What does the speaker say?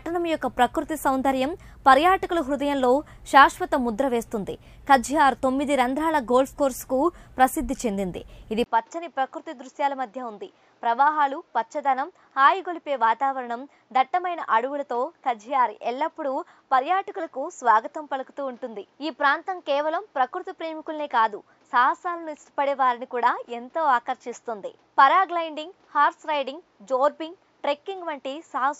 పట్టణం యొక్క ప్రకృతి సౌందర్యం పర్యాటకుల హృదయంలో శాశ్వత ముద్ర వేస్తుంది ఖజ్యార్ తొమ్మిది రంధ్రాల గోల్ఫ్ కోర్సుకు ప్రసిద్ధి చెందింది ఇది పచ్చని ప్రకృతి దృశ్యాల మధ్య ఉంది ప్రవాహాలు పచ్చదనం హాయిగొలిపే వాతావరణం దట్టమైన అడవులతో ఖజ్యార్ ఎల్లప్పుడూ పర్యాటకులకు స్వాగతం పలుకుతూ ఉంటుంది ఈ ప్రాంతం కేవలం ప్రకృతి ప్రేమికులనే కాదు సాహసాలను ఇష్టపడే వారిని కూడా ఎంతో ఆకర్షిస్తుంది paragliding horse riding zorbing trekking వంటి